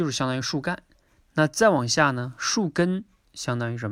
是相当于树干，那再往下呢，树根相当于什么